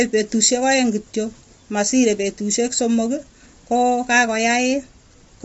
petusyek aeng kityo masiree petusyek somokii koo kakoyait